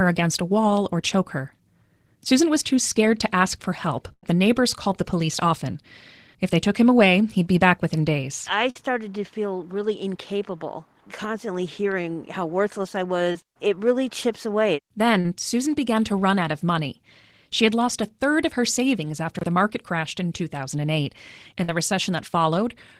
her against a wall or choke her. Susan was too scared to ask for help, but the neighbors called the police often. If they took him away, he'd be back within days. I started to feel really incapable, constantly hearing how worthless I was. It really chips away. Then Susan began to run out of money. She had lost a third of her savings after the market crashed in 2008. In the recession that followed,